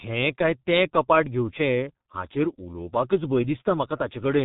हें काय तें कपाट घेवचें हाचेर उलोवपाकच भंय दिसता म्हाका ताचेकडेन.